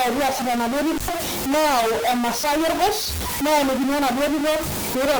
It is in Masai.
naetwo asai enaduo tito neyau emasaai orgos, neenikini enaduo tito piitodolu